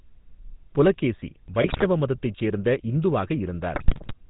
புலகேசி வைஷ்ணவ மதத்தைச் சேர்ந்த இந்துவாக இருந்தார்.